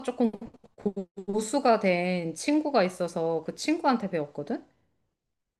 조금 고수가 된 친구가 있어서 그 친구한테 배웠거든?